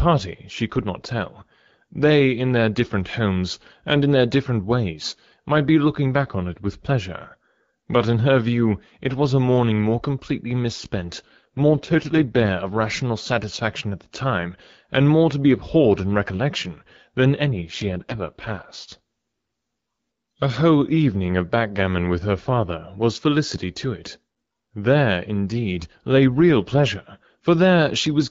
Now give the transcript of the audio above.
party, she could not tell. They, in their different homes, and in their different ways, might be looking back on it with pleasure. But in her view, it was a morning more completely misspent, more totally bare of rational satisfaction at the time, and more to be abhorred in recollection than any she had ever passed. A whole evening of backgammon with her father was felicity to it. There, indeed, lay real pleasure, for there she was